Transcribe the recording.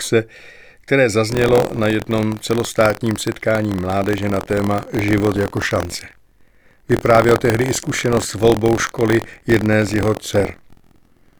které zaznělo na jednom celostátním setkání mládeže na téma Život jako šance. Vyprávěl tehdy i zkušenost s volbou školy jedné z jeho dcer.